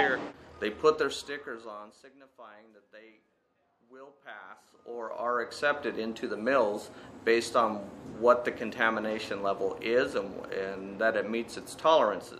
here. They put their stickers on signifying that they will pass or are accepted into the mills based on what the contamination level is and, and that it meets its tolerances.